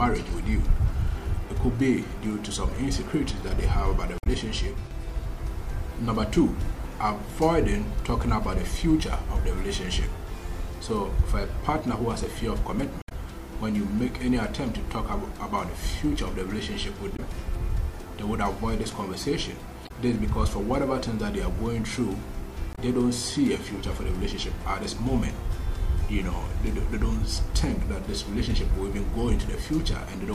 marriage with you. It could be due to some insecurities that they have about the relationship. Number two, avoiding talking about the future of the relationship. So for a partner who has a fear of commitment, when you make any attempt to talk ab about the future of the relationship with they would avoid this conversation. This because for whatever things that they are going through, they don't see a future for the relationship at this moment. You know, they, they don't think that this relationship will even go into the future and they don't